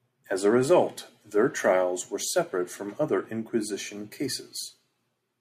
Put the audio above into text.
As a result their trials were separate from other inquisition cases.